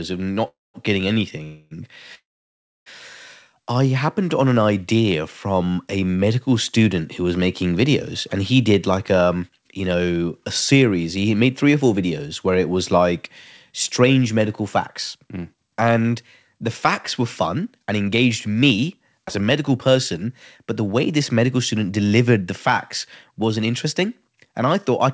of not getting anything, I happened on an idea from a medical student who was making videos, and he did like um, you know, a series. He made three or four videos where it was like strange medical facts, mm. and the facts were fun and engaged me as a medical person, but the way this medical student delivered the facts wasn't interesting. And I thought I